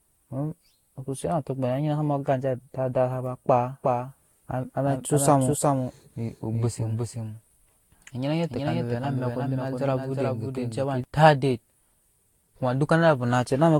mu ko set naalokpaa anet na nyina sam aga sana kpaa aba cucu sam ogbuse mu anyinɛ anyii te kam de vɛɛ ena amɛkɔ be na jara na avoo bike ke je awa etat ede kuma dukka na ovɛɛ onace na amekɔro